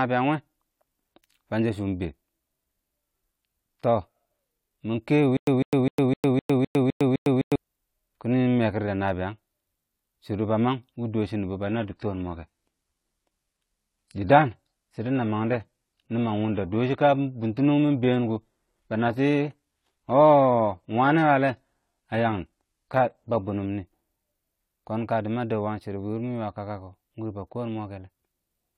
nəbɪyən wɛ? fən shɛ shʊ ɪng bɛɛn, tɔ, mɪ kɛyɪ wɪ, kɪnɪ mɛkɪrdɛ nəbɪyəng shɪdo bə məng wɪɪ dɔshɪ nɪbɔ bə nədɪ tɔɔn ɪng mɔɔ kɛ, dɪ dəən shɪdɪ nə məngdɛ nɪ məng wɪɪ də dɔshɪ kənɪ bɪntɪmɪn ɪng bɛɛn kɔ, bə nəsshɪ ɔh ɪng mɔ wəna kəlɛ, ə yəghɪn kəɪ bə bʊnʊm nɪ, kɔn kədɪ mə dɛb wəng shɪdɔ bwɪr mɪ yɔ ə kəkə kɔ ɪng wɛ bə kɔɔm mɔ kɛ lɛ.